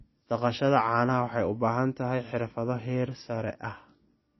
Dhaqashada caanaha waxay u baahan tahay xirfado heer sare ah.